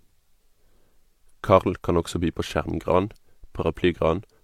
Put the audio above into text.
Karl kan også by på skjermgran (paraplygran),